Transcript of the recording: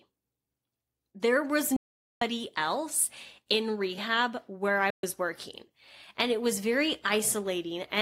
There was nobody else in rehab where I was working. And it was very isolating and